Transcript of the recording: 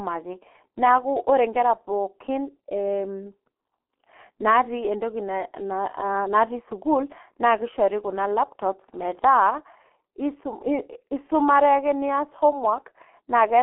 ake, neeku ore nkera pooki naatii sukuul naa kishori kuna laptops metaa isumare ake nias homework naakeeta